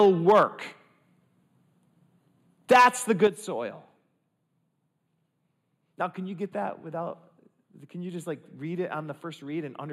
work. That's the good soil. Now, can you get that without, can you just like read it on the first read and